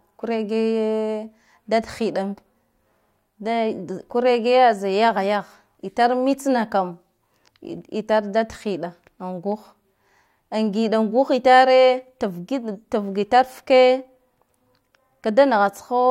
kuregeye dad hiɗambe, kuregeye za yahyahe itar michna na kam itar dad hiɗa guh an giɗa guhitare tat gitar fkke, ka da naha tsho